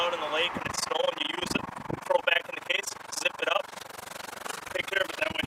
out in the lake and it's snowing, you use it, throw it back in the case, zip it up, take care of it that